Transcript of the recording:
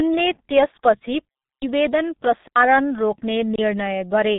उनले त्यसपछि प्रतिवेदन प्रसारण रोक्ने निर्णय गरे।